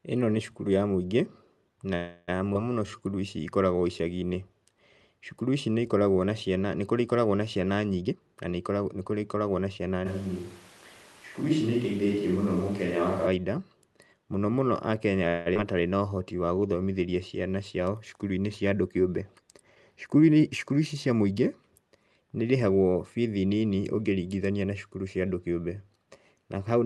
ĩno nĩ cukuru ya mũingĩ na mũno mũno cukuru ici ikoragwo icagi-inĩ, cukuku ici nĩ ikoragwo na ciana nĩ kũrĩ ikoragwo na ciana nyingĩ, na nĩ kũrĩ ikoragwo na ciana nini. Cukuru ici nĩ iteithĩtie mũno mũkenya wa kawaida, mũno mũno Akenya arĩa matarĩ na ũhoti wa gũthomithĩria ciana ciao cukuru-inĩ cia andũ kĩũmbe. Cukuru-inĩ cukuru ici cia mũingĩ, nĩ irĩhagwo bithi nini ũngĩringithania na cukuru cia andũ kĩũmbe na hau